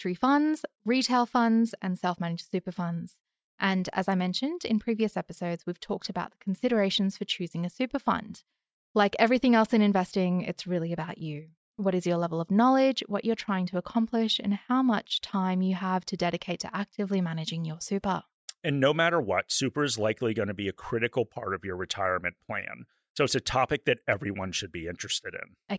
funds, retail funds, and self-managed super funds. And as I mentioned in previous episodes, we've talked about the considerations for choosing a super fund. Like everything else in investing, it's really about you what is your level of knowledge, what you're trying to accomplish, and how much time you have to dedicate to actively managing your super. And no matter what, super is likely going to be a critical part of your retirement plan. So it's a topic that everyone should be interested in.